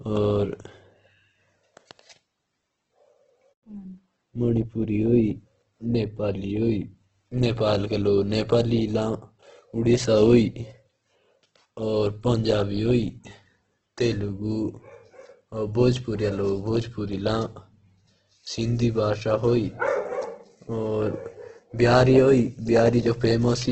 मणिपुरी। Nepali. Punjabi. Telugu. Sindhi. Bangla. Marathi. Assamiya. भोजपुरी।